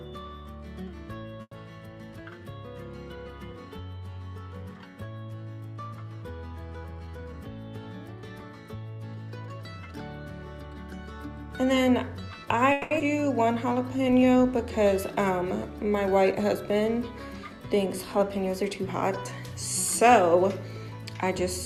And then I do one jalapeno because um, my white husband thinks jalapenos are too hot. So I just